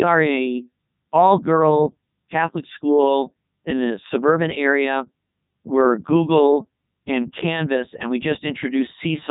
are a all girl Catholic school in a suburban area. where Google and Canvas, and we just introduced Seesaw,